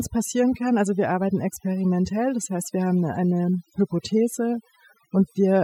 passieren kann, also wir arbeiten experimentell, das heißt, wir haben eine, eine Hypothese und wir